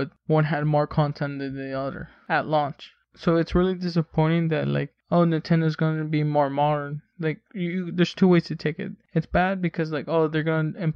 but one had more content than the other at launch. So it's really disappointing that like oh Nintendo's gonna be more modern like you there's two ways to take it it's bad because like oh they're gonna